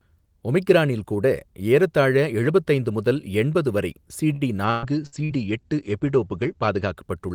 ஒமிக்ரானில் கூடஏறத்தாழ எழுபத்து ஐந்து முதல் எண்பது வரை சிடி நான்கு, சிடி எட்டு எபிடோப்புகள் பாதுகாக்கப்பட்டுள்ளன.